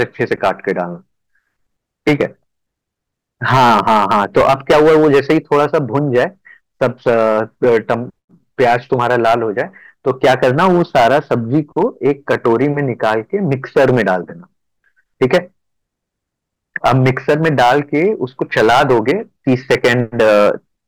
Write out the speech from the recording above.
अच्छे से काट के डालना ठीक है हाँ हाँ हाँ तो अब क्या हुआ वो जैसे ही थोड़ा सा भुन जाए सब स- टम, प्याज तुम्हारा लाल हो जाए तो क्या करना वो सारा सब्जी को एक कटोरी में निकाल के मिक्सर में डाल देना ठीक है अब मिक्सर में डाल के उसको चला दोगे तीस सेकेंड